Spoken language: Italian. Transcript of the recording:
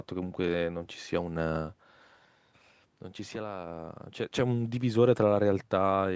fatto che comunque non ci sia un non ci sia la... c'è c'è un divisore tra la realtà